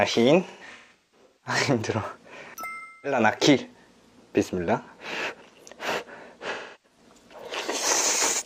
아힌 아 힘들어 얄라나키 비스밀라